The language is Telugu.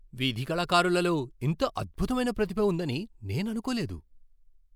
వీధి కళాకారులలో ఇంత అద్భుతమైన ప్రతిభ ఉందని నేను అనుకోలేదు .